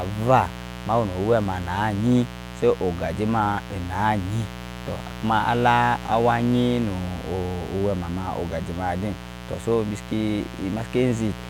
nava ma wunɔɔ owɛma na egyi sa ogajɛma onaegyi tɔɔ ala awaegyi nɔɔ owemama ogajɛmadin tɔɔ sɔɔ masiki zit